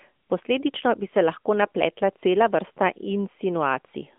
Posledično bi se lahko napletla cela vrsta insinuacij.